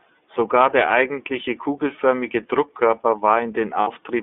Sogar der eigentliche kugelförmige Druckkörper war in den Auftriebskörper